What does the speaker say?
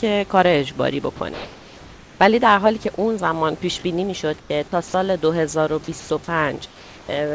که کار اجباری بکنه ولی در حالی که اون زمان پیش بینی میشد که تا سال 2025